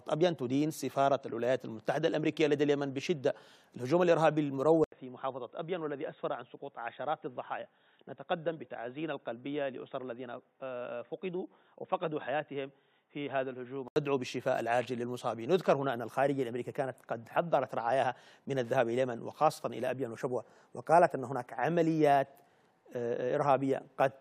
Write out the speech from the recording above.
أبيان تدين سفارة الولايات المتحدة الأمريكية لدى اليمن بشدة الهجوم الإرهابي المروع في محافظة أبيان والذي أسفر عن سقوط عشرات الضحايا نتقدم بتعازينا القلبية لأسر الذين آه، فقدوا أو فقدوا حياتهم في هذا الهجوم وندعو بالشفاء العاجل للمصابين يذكر هنا أن الخارجية الأمريكية كانت قد حذرت رعاياها من الذهاب إلى اليمن وخاصة إلى أبيان وشبوة وقالت أن هناك عمليات آه، إرهابية قد